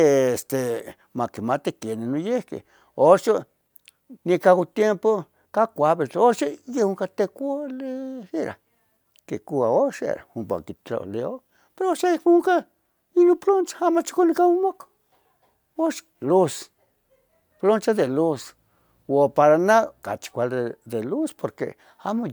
que maquimati quen noyihqui. Oxon neco tiempo ica cuavitl oxi yi onca tecoli ira, quicoua oxe ompa quitlalia o pero oxon amo cah inon plonchoh a machcuali can omoca ax luz, plocho de luz uan para nah ocachi vali de luz porque amo